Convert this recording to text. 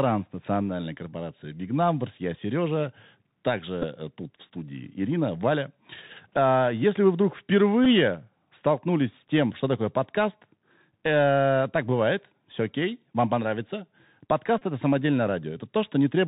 транснациональная корпорация Big Numbers. Я Сережа, также э, тут в студии Ирина, Валя. А, если вы вдруг впервые столкнулись с тем, что такое подкаст, э, так бывает, все окей, вам понравится. Подкаст — это самодельное радио. Это то, что не требует